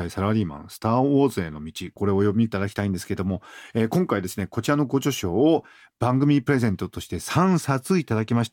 歳サラリーマンスター・ウォーズへの道これをお読みいただきたいんですけども、えー、今回ですねこちらのご著書を番組プレゼントとして3冊いただきまし